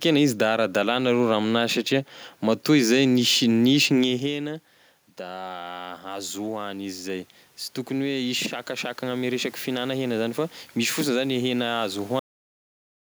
izy da ara-dalana aloha raha aminah satria matoa izay nisy gne hena da azo hoagny izy zay, sy tokony hoe hisy sakasakagna ame resaky fihinana hena zany fa misy fonsiny zany hena azo hoany